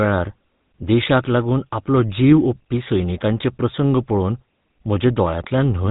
देशाक लागून आपलो जीव ओंपपी सैनिकांचे प्रसंग पळोवन म्हज्या दोळ्यांतल्यान न्हंय